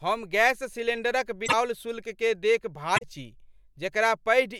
हम गैस सिलेण्डरक नुकाओल शुल्ककेँ देखि भारी छी जेकरा पढ़ि